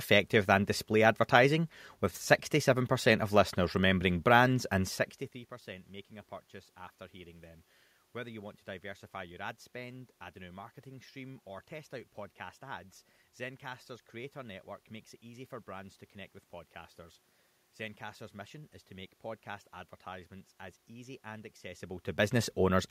effective than display advertising? With 67% of listeners remembering brands and 63% making a purchase after hearing them. Whether you want to diversify your ad spend, add a new marketing stream, or test out podcast ads, Zencastr's creator network makes it easy for brands to connect with podcasters. Zencastr's mission is to make podcast advertisements as easy and accessible to business owners